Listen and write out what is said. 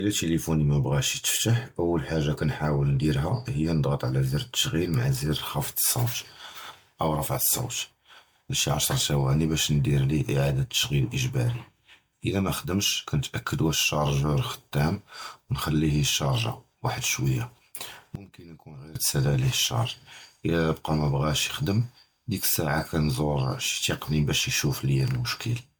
אִילַא טֵלֵפוֹן מִבְגַש יִתְפַתַח, אֻוַּל חַאגָה קִנְחַאוּל נַדִיר הִיּ קִנְדַגְ'ץ עַל זַר תַשְעִיל, מְעַן זַר כְּפַת אִל-צַ'אוּת אוֹ רַפְע צַ'אוּת שִי עֻשְר תוֹנִי, בַּאש נַדִיר לִי אִיְעָאדַה תַשְעִיל אִיגְבָּארִי, אִילַא מֵיְחְדֵמְש קִנְתַאכֵּד וִש שַרְג'וֹר חַדַאם וְנַחְלִיה יִשַרְגֵ'ה שְוִיַּה, מֻמְקִין יִכּוּן זַל עֻלֵيه שַרְג', בְּלָא לִקָּא מִבְגַש יִחְדֵמ, זַכִי סַעָה קִנְזוּר טֶכְנִי בַּאש יִשּוּف לִי אִל-מֻשְכִיל.